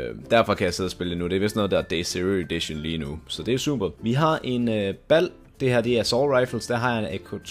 derfor kan jeg sidde og spille det nu. Det er vist noget, der er Day Zero Edition lige nu. Så det er super. Vi har en øh, bal. Det her det er Saw Rifles. Der har jeg en